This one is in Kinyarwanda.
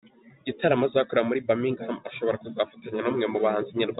Igitaramo azakorere muri Birmingham ashobora kuzafatanya n’umwe mu bahanzi nyarwanda